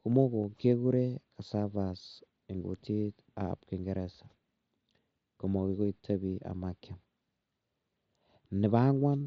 Ko mogo kekuren cassavas en kutitab kingeresa. Ko magoi tebi komakiam. Nebo angwan